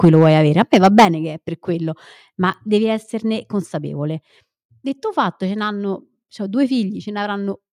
cui lo vuoi avere. A me va bene che è per quello, ma devi esserne consapevole. Detto fatto, ce n'hanno, cioè, due figli, ce ne avranno